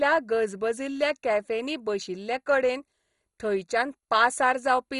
गजबजिल्ल्या कॅफेंनी बशिल्लेकडेन थंयच्यान पासार जावपी